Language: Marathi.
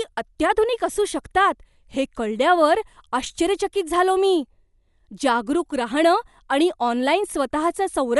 अत्याधुनिक असू शकतात हे कळल्यावर आश्चर्यचकित झालो मी. जागरूक राहणं आणि ऑनलाइन स्वतःचं